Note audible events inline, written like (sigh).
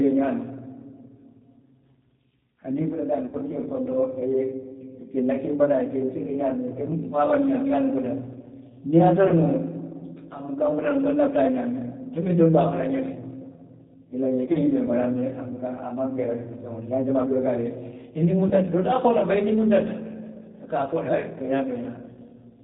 ňaamiŋ. aniŋ i bota daamiŋ. moolu ka i kontoŋ ka i, ka naki nbala, ka, i ka nfenke ňaamiŋ. i ka nmaamanndi ňaamiŋ. miŋ ye a loŋ ko daali, niŋ i ye a tara nuŋ, a buka nmuta nuŋ, walla (unintelligible) tonbi doolu be a fo la nňe nuŋ. i ka ňiŋ duŋ, a buka. i maŋ i, a maŋ ke i la duŋ feŋo ti, i ye a loŋ jamaa doolu ka, i niŋ miŋ maŋ dali wo lu te a fo le, bari i niŋ minnu dalita a ka fo i ye le he, tooňaa tooňaa,